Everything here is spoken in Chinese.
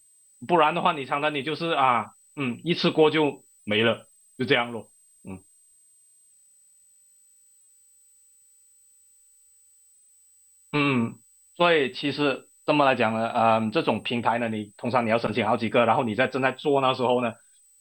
不然的话你常常你就是啊嗯一次过就就这样咯，嗯嗯，所以其实这么来讲呢，嗯这种平台呢，你通常你要申请好几个，然后你在正在做那时候呢。